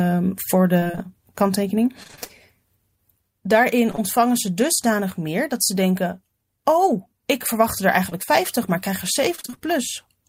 ehm, voor de kanttekening. Daarin ontvangen ze dusdanig meer dat ze denken: Oh, ik verwachtte er eigenlijk 50, maar krijg er 70 plus.